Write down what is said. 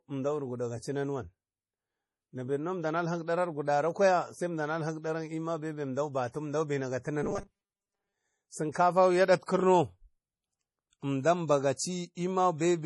əmdau urguɗega cianu wan? na beben emdal alhah darak urgudara kwaya sai əmdau alhak derek ema əmdau batu, emdan benagatu nanawan, sənkafau ya adatkirino emdam bagaci yim bebe